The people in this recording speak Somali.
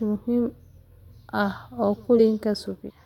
muhiim ah oo ku cuntooyinka suppe.